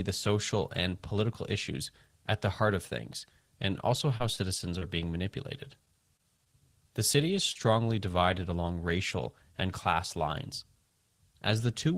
the social and political issues at the heart of things, and also how citizens are being manipulated. The city is strongly divided along racial and class lines. As the two